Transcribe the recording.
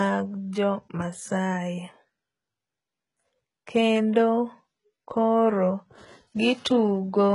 mag jo Maasai. Kendo koro gitugo